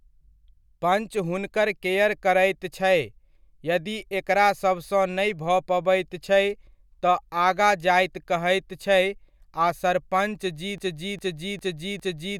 पञ्च हुनकर केयर करैत छै, यदि एकरासभसॅं नहि भऽ पबैत छै, तऽ आगाँ जाइत कहैत छै आ सरपञ्चजी